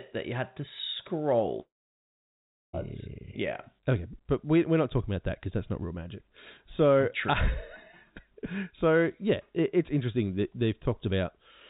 that you had to scroll cards. Yeah. Okay, but we, we're not talking about that because that's not real magic. So, True. Uh, so yeah, it, it's interesting that they've talked about